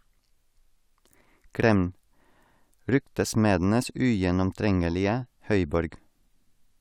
Kreml - ryktesmedenes ugjennomtrengelige høyborg.